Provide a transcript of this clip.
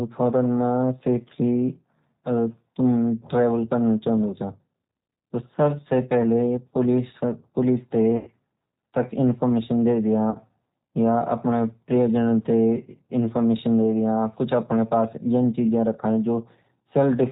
फॉरेन माँ साफल्य ट्रेवल करणु चांदु च सबसे पहले पुलिस ते ताख इनफार्मेशन देदियाँ अपना प्रिय जनोते इनफार्मेशन देदियाँ कुछ अपन पास यन चीज़े रखा जो सेल्फडिफेन्स